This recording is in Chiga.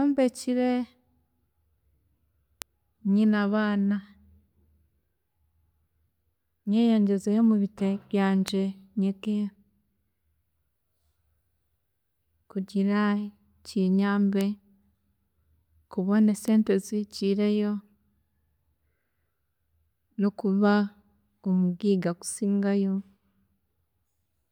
nyombekire, nyine abaana nyeyongyezeyo mubitabo byangye nyege kugira kinyambe kubona esente ziigiireyo n'okuba omugaiga akusingayo.